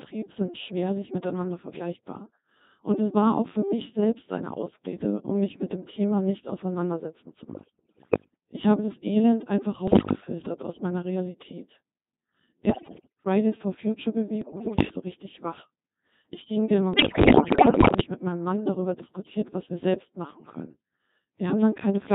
sind schwerlich miteinander vergleichbar. Und es war auch für mich selbst eine Ausrede, um mich mit dem Thema nicht auseinandersetzen zu müssen. Ich habe das Elend einfach rausgefiltert aus meiner Realität. Erst durch die Fridays for Future Bewegung wurde ich so richtig wach. Ich ging demonstrieren und dann habe ich mit meinem Mann darüber diskutiert, was wir selbst machen können. Wir haben dann keine